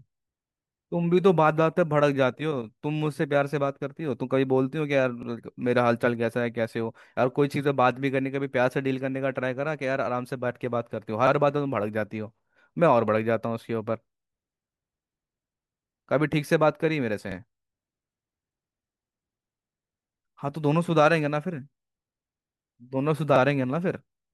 तुम भी तो बात बात पे भड़क जाती हो तुम मुझसे प्यार से बात करती हो तुम कभी बोलती हो कि यार मेरा हालचाल कैसा है कैसे हो यार कोई चीज़ पे बात भी करने का भी प्यार से डील करने का ट्राई करा कि यार आराम से बैठ के बात करती हो हर बात में तुम भड़क जाती हो मैं और भड़क जाता हूँ उसके ऊपर कभी ठीक से बात करी मेरे से हाँ तो दोनों सुधारेंगे ना फिर दोनों सुधारेंगे ना फिर